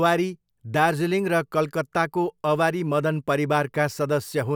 अवारी दार्जिलिङ र कलकत्ताको अवारी मदन परिवारका सदस्य